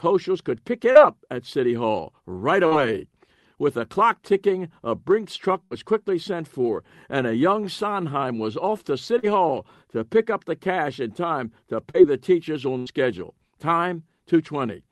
Hochschild's could pick it up at City Hall right away. With the clock ticking, a Brinks truck was quickly sent for, and a young Sondheim was off to City Hall to pick up the cash in time to pay the teachers on schedule. Time 220.